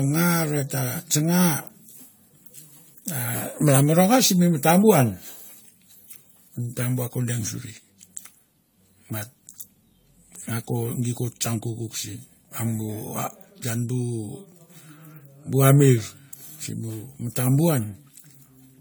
vangar e ta tsana, a malan mi rongan simi matambu ian. Mi matabu ako deng surie. Bu ako gie ko tsang kokouk sien. A bu ian bu ameir simbu matambu ian.